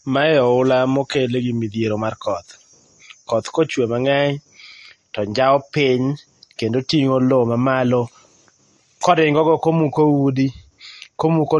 Mae ohula mokel gi midhiero mar koth. Koth kochwe mang'eny to njao piny kendo ting'o loo mamalo koringo go komuko udi , komuko